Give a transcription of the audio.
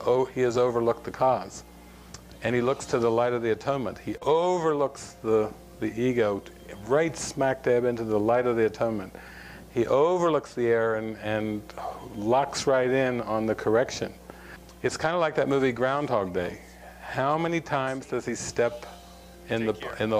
have, he has overlooked the cause and he looks to the light of the atonement. He overlooks the, the ego right smack dab into the light of the atonement. He overlooks the error and, and locks right in on the correction. It's kind of like that movie Groundhog Day. How many times does he step in the in the